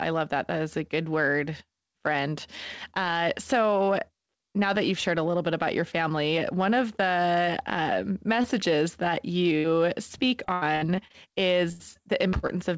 I love that. That is a good word friend. Uh, so now that you've shared a little bit about your family, one of the um, messages that you speak on is the importance of